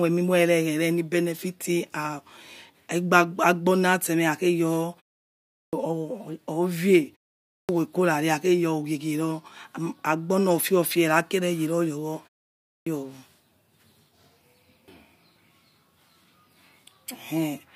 mio emi mor benefit ah eka agbo nastsemeh akhe̱ yor or vieh o̱wieokhorare akhe yor or ghighi reh ofiefhe ra ge̱ re̱ ye ror yo wor yo wor ekhe